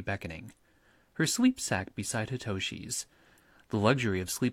beckoning. Her sleep sack beside Hitoshi's. The luxury of sleeping